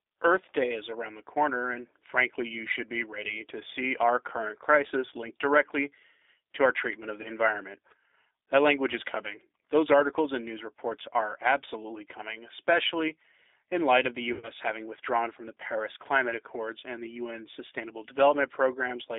Earth Day is around the corner, and frankly, you should be ready to see our current crisis linked directly to our treatment of the environment. That language is coming. Those articles and news reports are absolutely coming, especially in light of the U.S. having withdrawn from the Paris Climate Accords and the UN Sustainable Development Programs like